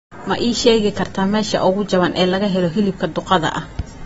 ma ii sheegi kartaa meesha ugu jaban ee laga helo hilibka duqadda ah